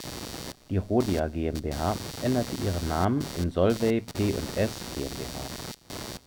Die Rhodia GmbH änderte ihren Namen in Solvay P&S GmbH.